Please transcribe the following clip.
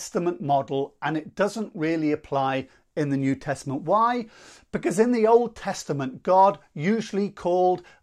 Testament model and it doesn't really apply in the New Testament. Why? Because in the Old Testament, God usually called